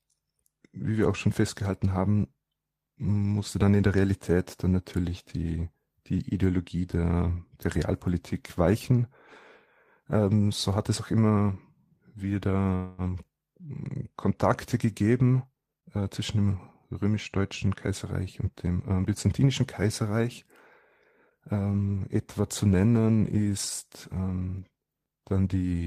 Wie wir auch schon festgehalten haben, musste dann in der Realität dann natürlich die, die Ideologie der, der Realpolitik weichen. Ähm, so hat es auch immer wieder Kontakte gegeben äh, zwischen dem römisch-deutschen Kaiserreich und dem äh, byzantinischen Kaiserreich ähm, etwa zu nennen ist ähm, dann die,